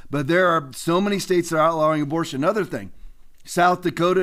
But there are so many states that are outlawing abortion. Another thing, South Dakota